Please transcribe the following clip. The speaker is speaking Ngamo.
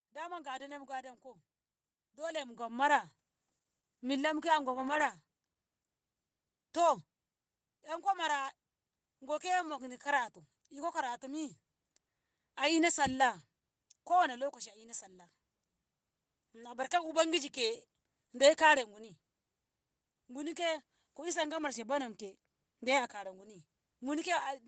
daman gadone mugadonko dole mugaf mara millammuke agaf mara. to 'yanko mara goke mukni karatu iko karatu mi? a ina sallah kowane lokci a ina sallah nabarka ubangiji ke dai kare guni, gunike ku isonka marshe bonomke dai akara guni minike